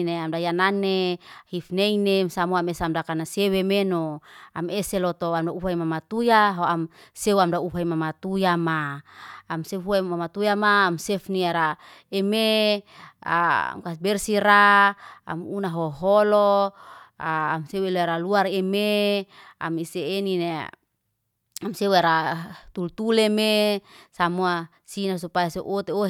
amdaya nanine hif naine samua mesam dakanasewemeno. Am ese loto wanu ufaya mamtuya, ho am sewam domufay mamatuyama. Am sefuya mamatuyama amsefni ara eme kasbersira am unahoholo siwile raluare ime, am isi enine am sewara tultuleme samua sinar supaya seoto